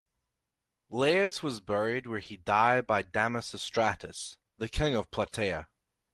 Laius was buried where he died by Damasistratus, the king of Plataea.